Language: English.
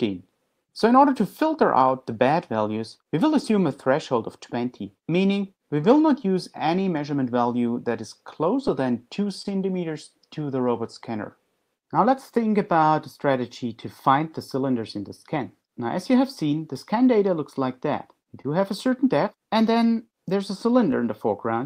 So in order to filter out the bad values, we will assume a threshold of 20, meaning we will not use any measurement value that is closer than 2 centimeters to the robot scanner. Now let's think about a strategy to find the cylinders in the scan. Now as you have seen, the scan data looks like that. We do have a certain depth, and then there's a cylinder in the foreground,